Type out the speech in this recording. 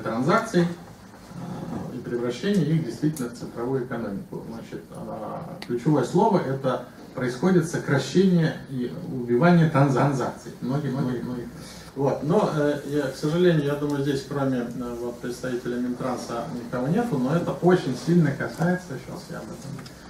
транзакций э, и превращения их действительно в цифровую экономику. Значит, э, ключевое слово это происходит сокращение и убивание транзакций. Многих, многих, Вот. Но, э, я, к сожалению, я думаю, здесь кроме э, вот, представителя Минтранса никого нету, но это очень сильно касается, сейчас я об этом